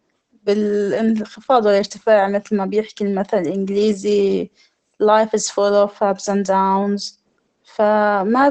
- بالإنخفاض والإرتفاع مثل ما بيحكى المثل الإنجليزى لايف اذ فول اوف أبس أند داونز ، فا مأبى